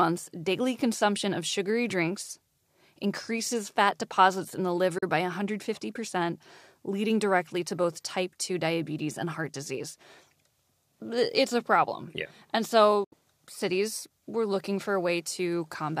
months, daily consumption of sugary drinks increases fat deposits in the liver by 150%, leading directly to both type 2 diabetes and heart disease. It's a problem. Yeah. And so cities were looking for a way to combat